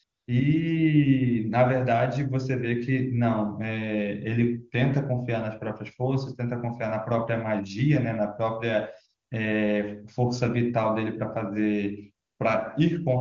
E, na verdade, você vê que não, é, ele tenta confiar nas próprias forças, tenta confiar na própria magia, né, na própria é, força vital dele para fazer, para ir contra